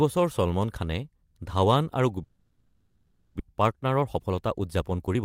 বছৰ চলমন খানে ধবন আৰু অংশীদাৰ ৰ সফলতা উদযাপন